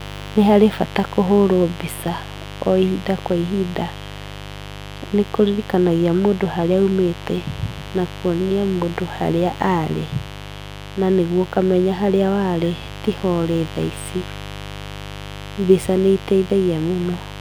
Nĩ harĩ bata kũhũrwo mbica ohĩnda kwa ohĩnda nĩ kũririkanagia mũndũ harĩa aũmĩte na kũonia mũndu haria arĩ na nĩguo ũkamenya harĩa warĩ tĩ ho ũrĩ tha ici, mbica nĩiteithagia mũno